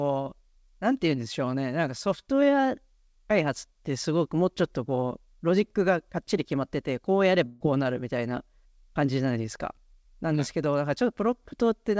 こうなんて言うんでしょうねなんかソフトウェア開発ってすごくもうちょっとこうロジックがかっちり決まっててこうやればこうなるみたいな感じじゃないですか。なんですけど、なんかちょっとプロップトって